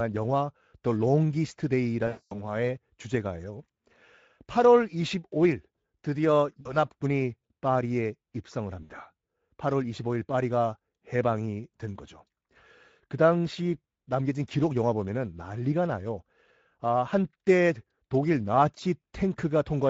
한 영화 더 롱기스트 데이라는 영화의 주제가예요. 8월 25일 드디어 연합군이 파리에 입성을 합니다. 8월 25일 파리가 해방이 된 거죠. 그 당시 남겨진 기록 영화 보면은 난리가 나요. 아, 한때 독일 나치 탱크가